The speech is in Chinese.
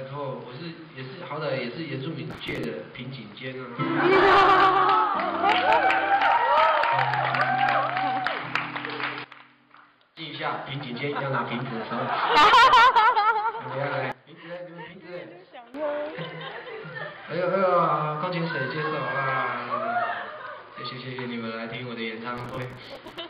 托，我是也是好歹也是原住民界的瓶颈尖啊。记一下，瓶颈间要拿瓶子的时候。来来来，瓶子，你们瓶子。哎呦哎呦，矿泉水接手啊。谢谢谢谢你们来听我的演唱会。